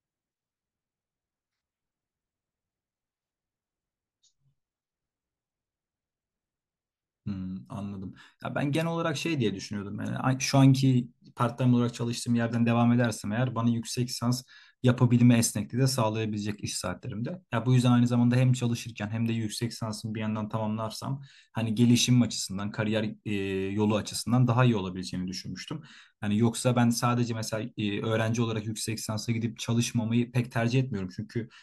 Hmm, anladım. Ya ben genel olarak şey diye düşünüyordum. Yani a- şu anki part-time olarak çalıştığım yerden devam edersem eğer bana yüksek lisans yapabilme esnekliği de sağlayabilecek iş saatlerimde. Ya bu yüzden aynı zamanda hem çalışırken hem de yüksek lisansımı bir yandan tamamlarsam hani gelişim açısından, kariyer e, yolu açısından daha iyi olabileceğini düşünmüştüm. Yani yoksa ben sadece mesela e, öğrenci olarak yüksek lisansa gidip çalışmamayı pek tercih etmiyorum. Çünkü